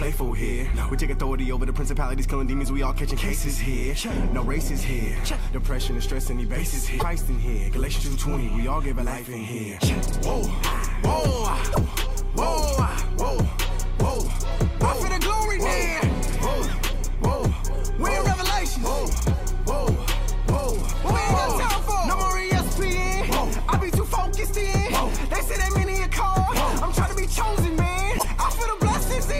playful here. No. We take authority over the principalities, killing demons. We all catching cases here. Check. No races here. Check. Depression and stress and bases here. Christ in here. Galatians 2:20. We all give a life in here. Check. Whoa. Whoa. Whoa. Whoa.